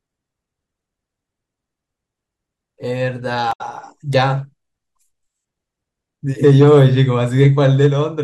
Verdad. Ya. Dije yo, oye, ¿cómo así que cuál de Londres?